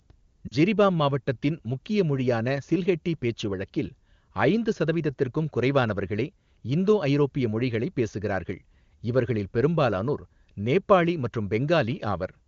ஜிரிபாம் மாவட்டத்தின் முக்கிய மொழியான சில்ஹெட்டி பேச்சுவழக்கில் ஐந்து சதவீதத்திற்கும் குறைவானவர்களே இந்தோஐரோப்பிய மொழிகளைப் பேசுகிறார்கள், இவர்களில் பெரும்பாலானோர் நேபாளி மற்றும் பெங்காலி ஆவர்.